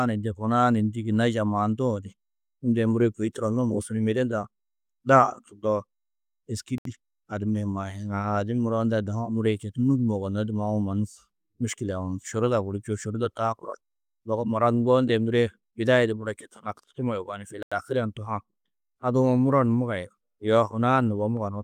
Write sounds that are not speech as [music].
ni ndê hunã ni ndû, gunna jamaanduũ ni, unda yê muro yê kôi turonnu hu mosu ni mêde nduã daha hoktundoo, êski di adimmi hi maĩ. Aã adimmi muro unda yê muro yê četu nûŋgumo yugonodi mawo, mannu miškile uũ šuruda guru čûo. Šuruda taa zogo murat unda yê muro yê bidai di muro četu [unintelligible] yugó ni fîl ahirã muro tohã haduwo muro ni mugayunú, yo hunã ni nuro muganuú,